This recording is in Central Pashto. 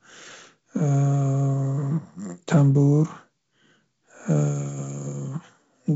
تنبور، ا، ا، آ،